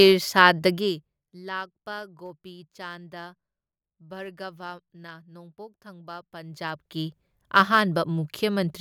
ꯁꯤꯔꯁꯥꯗꯒꯤ ꯂꯥꯛꯄ ꯒꯣꯄꯤ ꯆꯥꯟꯗ ꯚꯥꯔꯒꯚꯅ ꯅꯣꯡꯄꯣꯛ ꯊꯪꯕ ꯄꯟꯖꯥꯕꯀꯤ ꯑꯍꯥꯟꯕ ꯃꯨꯈ꯭ꯌ ꯃꯟꯇ꯭ꯔꯤ